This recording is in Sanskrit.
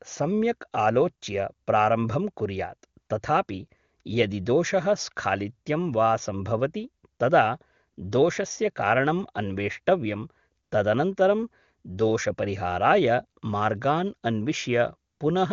सम्यक् आलोच्य प्रारम्भं कुर्यात् तथापि यदि दोषः स्खालित्यं वा सम्भवति तदा दोषस्य कारणं अन्वेष्टव्यं तदनन्तरं दोषपरिहाराय मार्गान् अन्विश्य पुनः